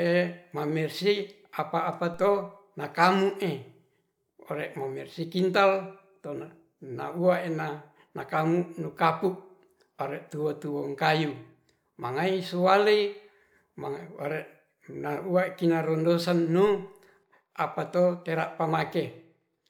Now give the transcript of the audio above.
mersi apa-apa to makamu'e ore mebersih kintal kapuk ore tuo-tuo kayu mangaisualei kinnarosonnu apato tera pamake